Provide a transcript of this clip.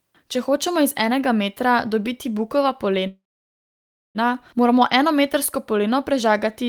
Če hočemo iz enega metra dobiti bukova polena, moramo eno metrsko poleno prežagati